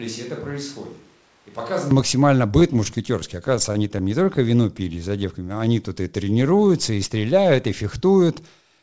и это происходит. И показан максимально быт мушкетерский. Оказывается, они там не только вино пили за девками, они тут и тренируются, и стреляют, и фехтуют –